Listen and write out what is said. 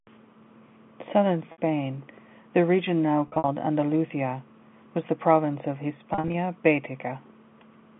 Southern Spain, the region now called Andalusia, was the province of "Hispania Baetica".